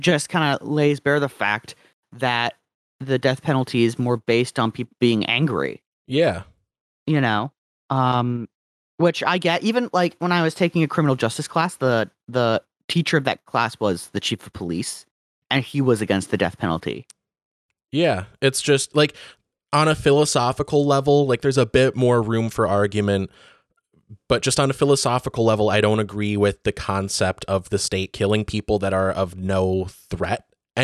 just kind of lays bare the fact that the death penalty is more based on people being angry yeah you know um which i get even like when i was taking a criminal justice class the the teacher of that class was the chief of police and he was against the death penalty yeah it's just like on a philosophical level like there's a bit more room for argument but just on a philosophical level i don't agree with the concept of the state killing people that are of no threat